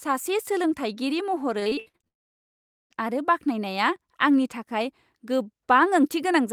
सासे सोलोंथायगिरि महरै आरो बाख्नायनाया आंनि थाखाय गोबां ओंथि गोनां